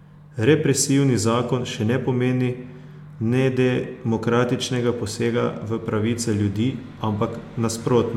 Represivni zakon še ne pomeni nedemokratičnega posega v pravice ljudi, ampak nasprotno.